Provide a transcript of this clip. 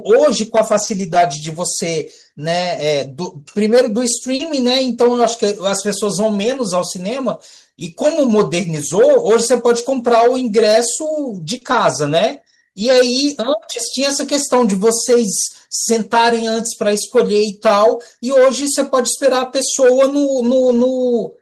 Hoje, com a facilidade de você, né? é, do- primeiro do streaming, né? Então, eu acho que as pessoas vão menos ao cinema. E como modernizou, hoje você pode comprar o ingresso de casa, né? E aí, antes tinha essa questão de vocês sentarem antes para escolher e tal, e hoje você pode esperar a pessoa no, no, no,